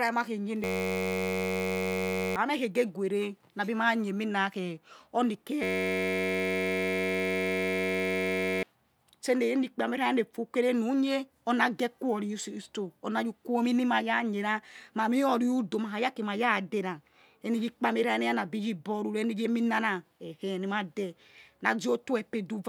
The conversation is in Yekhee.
ameh khegeguere na abi ma nye emi na khie oni keri steri eni ikpanmerah nefua ru̱ kerenu nye or na ghiequori utso oni ayi ukui omi ma ra nyerah mio ru udo na kha ya aki ma ra̱ deh erami eni iyi kpama erah neh ya na ballura eni iyikpi eminara ni ma deh na zoi otor ikpe